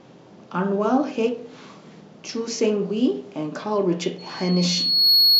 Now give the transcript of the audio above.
Anwarul Haque Choo Seng Quee and Karl Richard Hanitsch